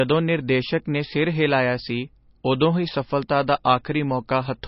ਜਦੋਂ ਨਿਰਦੇਸ਼ਕ ਨੇ ਸਿਰ ਹਿਲਾਇਆ ਸੀ ਉਦੋਂ ਹੀ ਸਫ਼ਲਤਾ ਦਾ ਆਖਰੀ ਮੌਕਾ ਹੱਥੋਂ